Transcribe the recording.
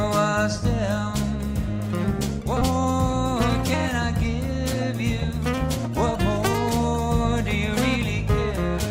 was down.